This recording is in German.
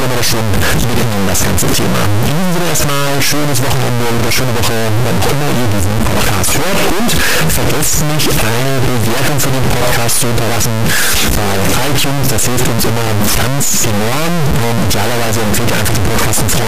werden wir das schon mitnehmen, das ganze Thema. In diesem Sinne erstmal schönes Wochenende oder schöne Woche, wann auch immer ihr diesen Podcast hört. Und vergesst nicht, eine Bewertung für den Podcast zu hinterlassen bei iTunes. Das hilft uns immer ganz enorm. Ähm, idealerweise empfehlt ihr einfach den Podcast einen Freund.